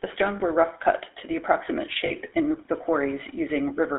The stones were rough-cut to the approximate shape in the quarries using river